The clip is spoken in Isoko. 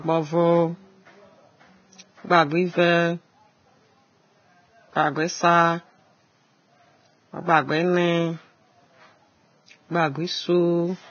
vo gbag bive gbag besa gba gbene gbagbeisi